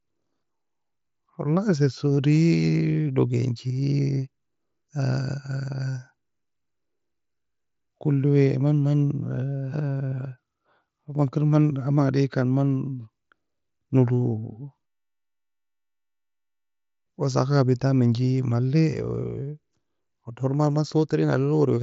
Walahi sesorei, dogeanchie, kuli wae man man man kirman aman ga deagkan, man nolou wasahkag kabintan mengie, malle odor man man صوت terin alailogo waerwaeka